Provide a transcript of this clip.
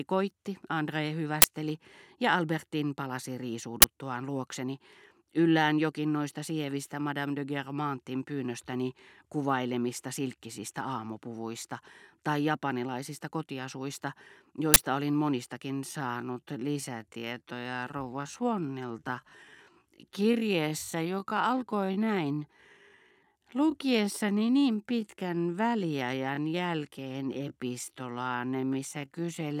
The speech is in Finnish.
koitti, Andre hyvästeli, ja Albertin palasi riisuuduttuaan luokseni. Yllään jokin noista sievistä Madame de Germantin pyynnöstäni kuvailemista silkkisistä aamupuvuista tai japanilaisista kotiasuista, joista olin monistakin saanut lisätietoja rouva Suonnelta, kirjeessä, joka alkoi näin. Lukiessani niin pitkän väliajan jälkeen epistolaanne, missä kyselette